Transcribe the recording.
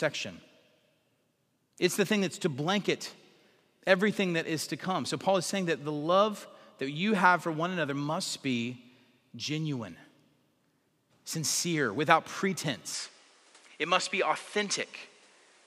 section. It's the thing that's to blanket everything that is to come. So Paul is saying that the love that you have for one another must be genuine, sincere, without pretense. It must be authentic.